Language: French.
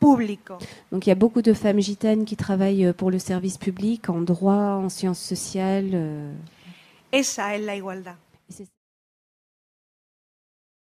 público. Donc il y a beaucoup de femmes gitanes qui travaillent euh, pour le service public en droit, en sciences sociales. Euh. Esa es la igualdad. c'est ça l'égalité.